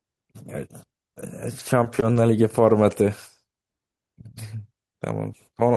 Şampiyonlar Ligi formatı. Tamam. Son,